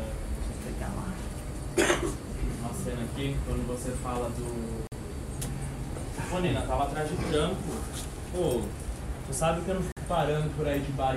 deixa eu pegar lá. Uma cena aqui, quando você fala do. Pô, Nina, tava atrás de campo. Pô, tu sabe que eu não fico parando por aí de bar